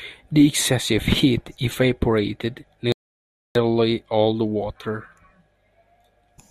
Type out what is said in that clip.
The excessive heat evaporated nearly all the water.